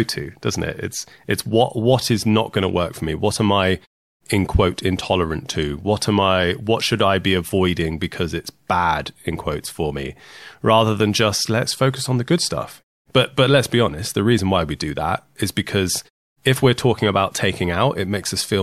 go-to, doesn't it? It's it's what what is not going to work for me. What am I in quote intolerant to? What am I what should I be avoiding because it's bad in quotes for me? Rather than just let's focus on the good stuff. But but let's be honest, the reason why we do that is because if we're talking about taking out, it makes us feel